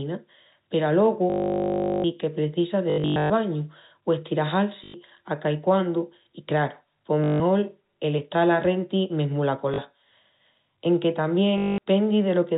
Peru alogu genti que precisa de dil al bañu o estirajal-si a caiquandu i, craru, pos mejol el estal arrenti mesmu la colá. Enque tamién pendi delo que